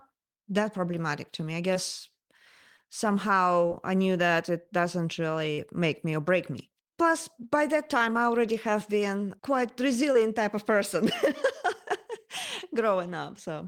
that problematic to me i guess somehow i knew that it doesn't really make me or break me plus by that time i already have been quite resilient type of person growing up. So